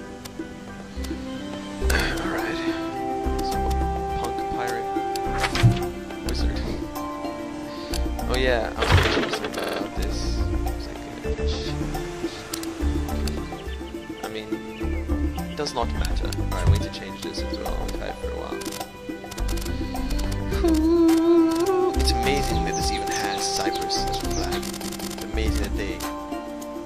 does not matter. Alright, we need to change this as well. for a while. Hmm. It's amazing that this even has Cyprus as a flag. It's amazing that they